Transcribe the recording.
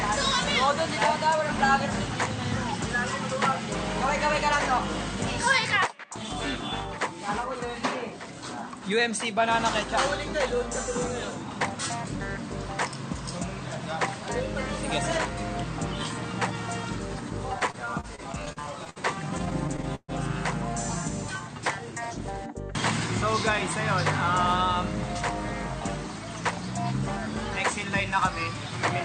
UMC banana ketchup. Sige. So guys, ayun. Um, next in line na kami. Kami